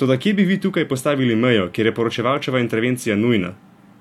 Toda, kje bi vi tukaj postavili mejo, kjer je poročevalčeva intervencija nujna?